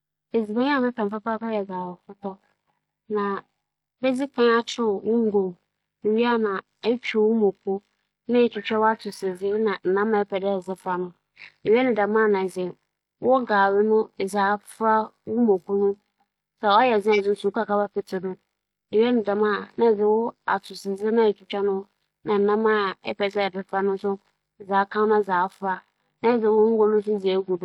Edziban a m'enyi gye ho papaapa nye etsew na nkunuma frͻwee. Dɛm ntsi yɛrehyɛ ase wͻ etsew no do a, ibehia wo mbͻr mon na wo bankye mbͻr. Edze gu daadzesan mu a, edze nsu bogu mu na ahon ma afora yie. Ewia, edze nkyen bͻto mu na edze esi gya do na aka. ͻben a, nna etsitsi. Nkunuma frͻwee no so, ibehia nkunuma, ntorͻba nna nam, ngo na muoko na adze. Ibotwitwa wo ntorͻba na wo nkunuma